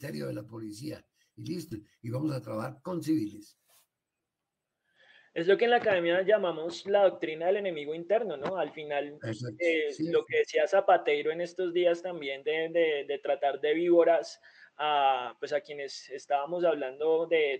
Ministerio de la Policía y listo. Y vamos a trabajar con civiles. Es lo que en la academia llamamos la doctrina del enemigo interno, ¿no? Al final, eh, lo que decía Zapatero en estos días también de, de, tratar de víboras a, pues a quienes estábamos hablando de,